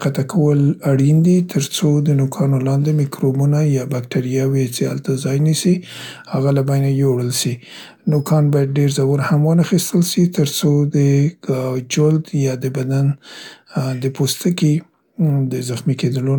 قطع کول اړین دي، تر څو د نوکانو لاندې مکروبونه یا بکتریاوې څې هلته یې ځای نیسي هغه له بینه یوړل سي. نوکان باید ډير زور هم وانخیستل سي تر څو د ګ، جلد یا د بدن د پوستکي د زخمی کیدلو